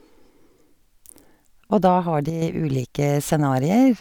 Og da har de ulike scenarier.